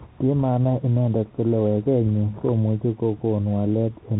Kimanai inendet kole weket nyi komuch kokon walet eng